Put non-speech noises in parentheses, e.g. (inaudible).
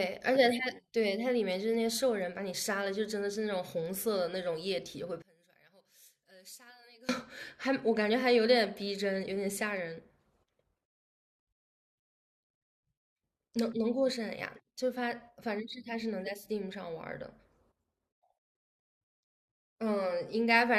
而且它对它里面就是那个兽人把你杀了，就真的是那种红色的那种液体会喷出来，然后呃杀的那个 (laughs) 还我感觉还有点逼真，有点吓人，能能过审呀？就发反正是它是能在 Steam 上玩儿的，嗯，应该反